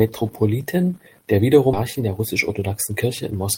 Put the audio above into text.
Metropoliten, der wiederum Patriarchen der Russisch-Orthodoxen Kirche in Moskau